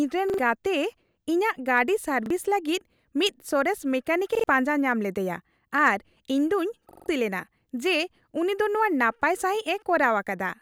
ᱤᱧᱨᱮᱱ ᱜᱟᱛᱮ ᱤᱧᱟᱹᱜ ᱜᱟᱹᱰᱤ ᱥᱟᱨᱵᱷᱤᱥ ᱞᱟᱹᱜᱤᱫ ᱢᱤᱫ ᱥᱚᱨᱮᱥ ᱢᱮᱠᱟᱱᱤᱠ ᱮ ᱯᱟᱸᱡᱟ ᱧᱟᱢ ᱞᱮᱫᱮᱭᱟ ᱟᱨ ᱤᱧ ᱫᱩᱧ ᱠᱩᱥᱤ ᱞᱮᱱᱟ ᱡᱮ ᱩᱱᱤ ᱫᱚ ᱱᱚᱶᱟ ᱱᱟᱯᱟᱭ ᱥᱟᱹᱦᱤᱡ ᱮ ᱠᱚᱨᱟᱣ ᱟᱠᱟᱫᱟ ᱾